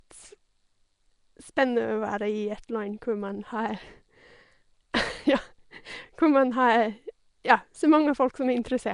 litt spennende å være i et land, hvor man har ja, hvor man har, ja, så mange folk som er interessert.